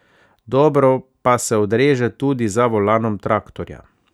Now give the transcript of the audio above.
Dobro pa se odreže tudi za volanom traktorja.